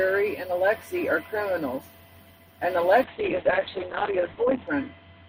Yuri, and Alexei are criminals, and Alexei is actually Nadia's boyfriend.